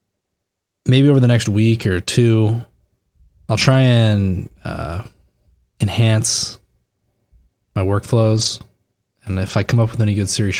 maybe over the next week or two, I'll try and uh, enhance my workflows. And if I come up with any good Siri